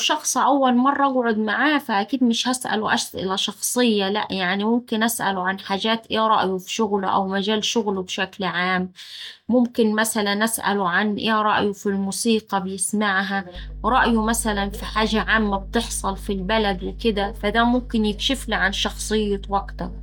شخص أول مرة أقعد معاه فأكيد مش هسأله أسئلة شخصية لأ، يعني ممكن أسأله عن حاجات إيه رأيه في شغله أو مجال شغله بشكل عام. ممكن مثلا أسأله عن ايه رأيه في الموسيقى، بيسمعها، رأيه مثلا في حاجة عامة بتحصل في البلد وكدا. فدا ممكن يكشفلي عن شخصيته أكتر